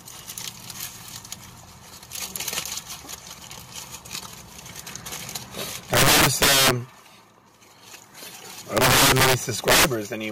I noticed um, I don't have that many subscribers